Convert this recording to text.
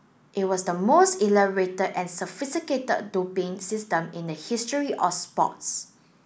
it was the most elaborated and sophisticated doping system in the history of sports